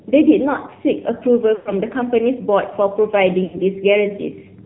they did not seek approval from the company's board for providing these guarantees